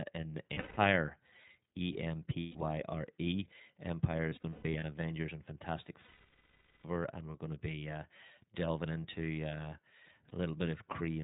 in Empyre. E M P Y R E. Empyre is going to be an Avengers and Fantastic crossover, and we're going to be uh, delving into uh, a little bit of Kree